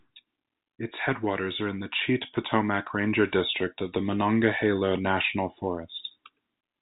Its headwaters are in the Cheat-Potomac Ranger District of the Monongahela National Forest.